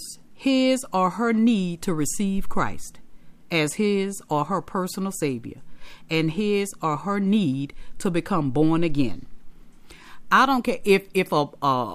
his or her need to receive Christ as his or her personal Savior and his or her need to become born again. I don't care if, if a, a